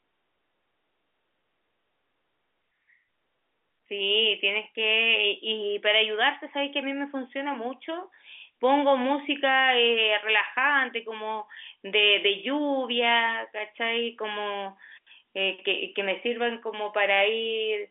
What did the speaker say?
Sí, tienes que, y, y para ayudarte, sabes que a mí me funciona mucho. Pongo música eh, relajante, como de, de lluvia, ¿cachai? Como eh, que, que me sirvan como para ir,